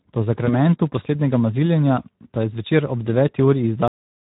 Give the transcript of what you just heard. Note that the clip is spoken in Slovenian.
Po zakramentu poslednjega maziljenja pa je zvečer ob deveti uri izdahnil